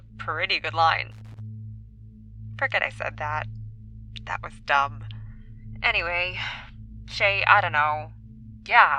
pretty good line. Forget I said that. That was dumb. Anyway, Shay, I don't know. Yeah,